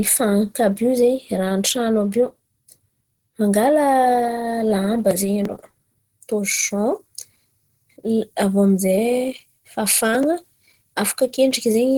fanaka àby io zen̈y raha an-tran̈o àby io, mangala lamba zen̈y an̈ao, torshan avô amin'jay fafan̈a. Afaka akendriky zen̈y,